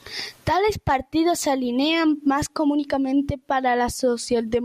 Tales partidos se alinean más comúnmente con la socialdemocracia